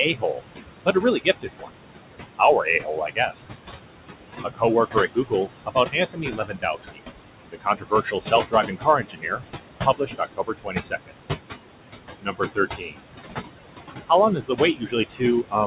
a hole, but a really gifted one. Our a hole, I guess. A co worker at Google about Anthony Levandowski, the controversial self driving car engineer, published October 22nd. Number 13. How long is the wait usually to, um,